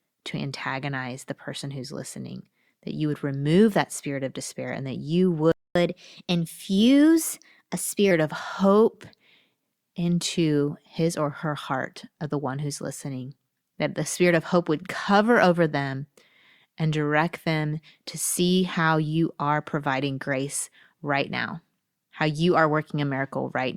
to antagonize the person who's listening that you would remove that spirit of despair and that you would infuse a spirit of hope into his or her heart of the one who's listening, that the spirit of hope would cover over them and direct them to see how you are providing grace right now, how you are working a miracle right